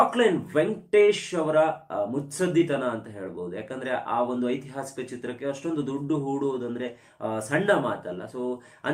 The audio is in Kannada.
ರಾಕ್ಲೈನ್ ವೆಂಕಟೇಶ್ ಅವರ ಮುತ್ಸದ್ದಿತನ ಅಂತ ಹೇಳ್ಬೋದು ಯಾಕಂದ್ರೆ ಆ ಒಂದು ಐತಿಹಾಸಿಕ ಚಿತ್ರಕ್ಕೆ ಅಷ್ಟೊಂದು ದುಡ್ಡು ಹೂಡುವುದಂದ್ರೆ ಸಣ್ಣ ಮಾತಲ್ಲ ಸೊ